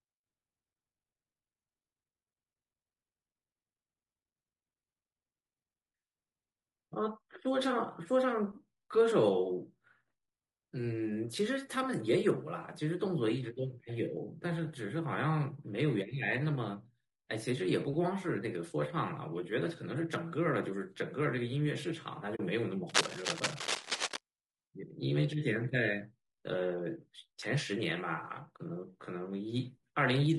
啊，说唱说唱歌手，嗯，其实他们也有啦，其实动作一直都还有，但是只是好像没有原来那么，哎，其实也不光是那个说唱了，我觉得可能是整个儿的，就是整个儿这个音乐市场它就没有那么火热了。因因为之前在呃前十年吧，可能可能一二零一